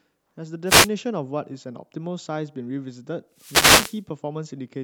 has the definition of what is an optimal size been revisited with new key performance indicators